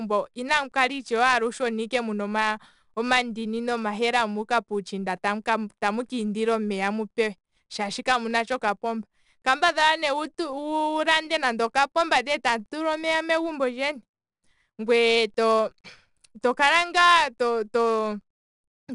inamukala itshewe alushe one ike muna omandini noma hela muuka puutshinda tamu ka indila omeya mu pewe shaashi kamuntsha okapomba, kambadhala ne wu- wu lande nande oka pomba ndele tamu tula omeya megumbo lyeni, ngwee to, tokala ngaa to- to-